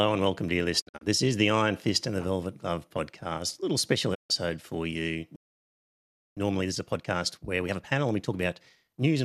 and welcome, dear listener. This is the Iron Fist and the Velvet Glove podcast, little special episode for you. Normally, this is a podcast where we have a panel and we talk about news and